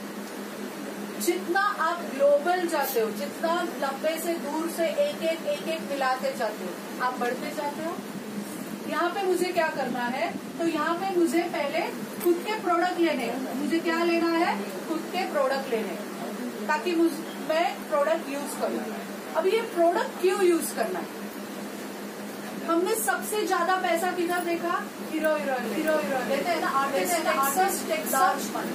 जितना आप ग्लोबल जाते हो जितना लंबे से दूर से एक एक एक एक मिलाते जाते हो आप बढ़ते जाते हो यहाँ पे मुझे क्या करना है तो यहाँ पे मुझे पहले खुद के प्रोडक्ट लेने मुझे क्या लेना है खुद के प्रोडक्ट लेने ताकि मैं प्रोडक्ट यूज करूँ अब ये प्रोडक्ट क्यों यूज करना है हमने सबसे ज्यादा पैसा किधर देखा हीरो हीरोइन लेते लेते हैं ना आर्टिस्ट टेक्स लार्ज